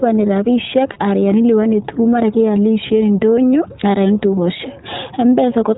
kilipani rapishek ak yon ilipani tukuk maran kealisye eng ndonyo anan eng tukoshek, Mpesa